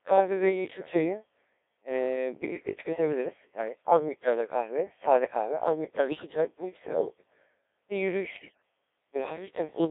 Kahve ve yeşil çayı e, birlikte tüketebiliriz. Yani az miktarda kahve, sade kahve, az miktarda yeşil çay. Bu ikisini alıp bir yürüyüş, böyle hafif tempolu